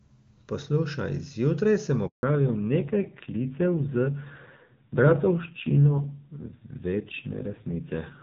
Poslušaj, zjutraj sem opravil nekaj klicev z Bratovščino večne resnice.